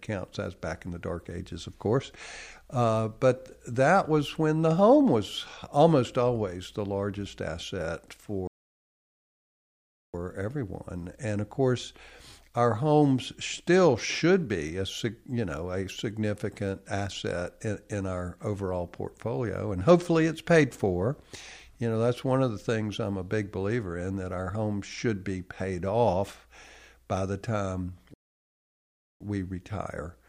accounts. That's back in the dark ages, of course. Uh, but that was when the home was almost always the largest asset for everyone. And of course, our homes still should be a you know a significant asset in, in our overall portfolio, and hopefully it's paid for. You know that's one of the things I'm a big believer in that our homes should be paid off by the time we retire.